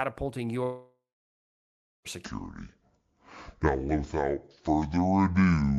catapulting your cybersecurity. Now, without further ado,